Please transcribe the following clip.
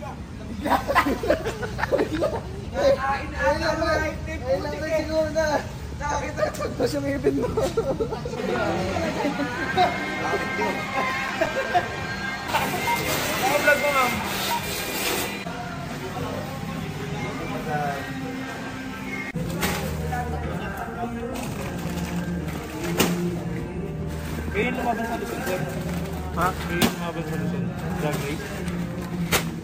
Nabigla. Nabigla. Ay na na putik siguro na. Nakakita ka pag mo sumipin mo. Nakablog mo ma'am. Nakablog mo Kaya yung lumaban sa Luzon, sir? Ha? Kaya yung lumaban sa Luzon? Drag race?